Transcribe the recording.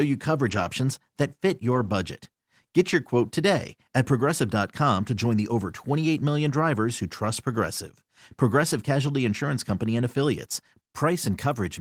you coverage options that fit your budget. Get your quote today at progressive.com to join the over 28 million drivers who trust Progressive. Progressive Casualty Insurance Company and Affiliates. Price and coverage